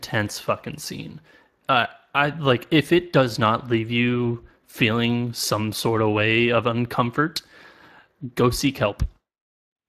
intense fucking scene." Uh, I like if it does not leave you feeling some sort of way of uncomfort, go seek help.